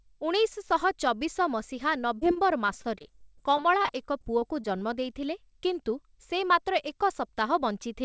ଉଣେଇଶଶହ ଚବିଶ ମସିହା ନଭେମ୍ବର ମାସରେ କମଳା ଏକ ପୁଅକୁ ଜନ୍ମ ଦେଇଥିଲେ, କିନ୍ତୁ ସେ ମାତ୍ର ଏକ ସପ୍ତାହ ବଞ୍ଚିଥିଲା